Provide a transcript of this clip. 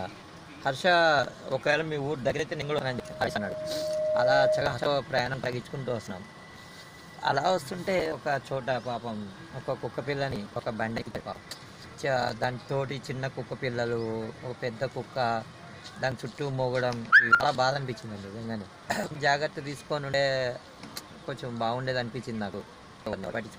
హర్ష ఒకవేళ మీ ఊరు దగ్గర అయితే నేను కూడా అన్నాడు అలా చక్కగా హర్ష ప్రయాణం తగ్గించుకుంటూ వస్తున్నాం అలా వస్తుంటే ఒక చోట పాపం ఒక కుక్క పిల్లని ఒక బండకి పాపం చిన్న కుక్క పిల్లలు ఒక పెద్ద కుక్క దాని చుట్టూ మోగడం చాలా బాధ అనిపించింది నిజంగానే జాగ్రత్త తీసుకొని ఉండే కొంచెం బాగుండేది అనిపించింది నాకు